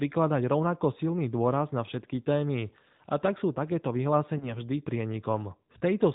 prikladať rovnako silný dôraz na všetky témy. A tak sú takéto vyhlásenia vždy prienikom. V tejto